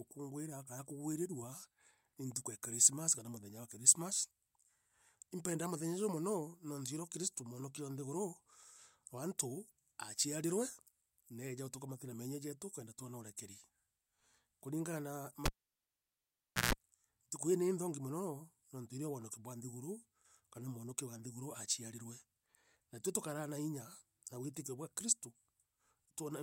kana kugwirirua ni ntuku ya Krismasi kana muthenya jwa Krismasi. Nipendaa muthenya ju mono nuntu nirio Kristo Mwonokia o nthiguru wa antu aciarirwe neja gutukamatira meeyia jeetu kenda twona urekeri. Kuringana na ntuku ii ni inthongi mono, nuntu nirio wonokio bwa nthiguru kana mwonokia wa Nthiguru aaciarirwe. Natwi tukaraa na inya na witikio bwa Kristo